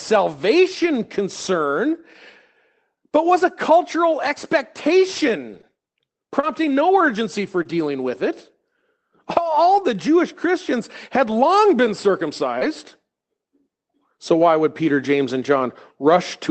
salvation concern, but was a cultural expectation, prompting no urgency for dealing with it. All the Jewish Christians had long been circumcised. So why would Peter, James, and John rush to